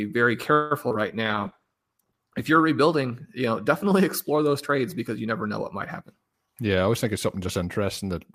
very careful right now if you're rebuilding, you know, definitely explore those trades because you never know what might happen. Yeah, I always think it's something just interesting that